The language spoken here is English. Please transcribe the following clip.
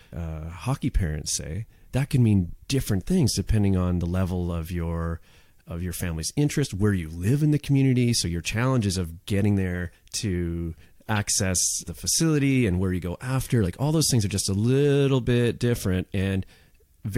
uh, hockey parents say that can mean different things depending on the level of your of your family's interest, where you live in the community, so your challenges of getting there to access the facility and where you go after, like all those things are just a little bit different and